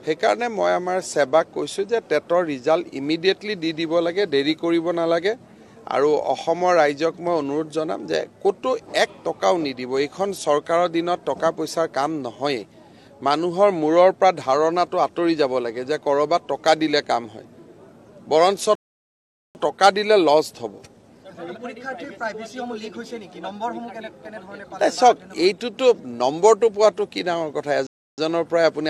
সেইকাৰণে মই আমাৰ ছেবাক কৈছোঁ যে টেটৰ ৰিজাল্ট ইমিডিয়েটলি দি দিব লাগে দেৰি কৰিব নালাগে আৰু অসমৰ ৰাইজক মই অনুৰোধ জনাম যে ক'তো এক টকাও নিদিব এইখন চৰকাৰৰ দিনত টকা পইচাৰ কাম নহয়েই মানুহৰ মূৰৰ পৰা ধাৰণাটো আঁতৰি যাব লাগে যে ক'ৰবাত টকা দিলে কাম হয় বৰঞ্চ টকা দিলে লষ্ট হ'ব চাওক এইটোতো নম্বৰটো পোৱাটো কি ডাঙৰ কথা এজনৰ পৰাই আপুনি